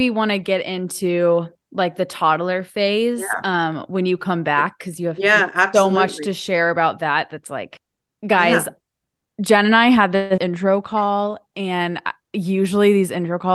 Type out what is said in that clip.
we want to get into like the toddler phase yeah. um when you come back because you have yeah, so much to share about that that's like guys yeah. jen and i had intro call and usually these intro calls